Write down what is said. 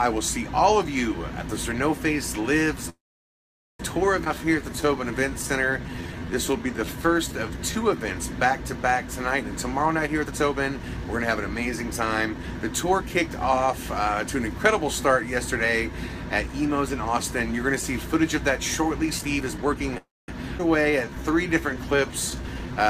I will see all of you at the Sir No Face Lives tour event off here at the Tobin Event Center. This will be the first of two events back to back tonight and tomorrow night here at the Tobin. We're going to have an amazing time. The tour kicked off uh, to an incredible start yesterday at Emo's in Austin. You're going to see footage of that shortly. Steve is working away at three different clips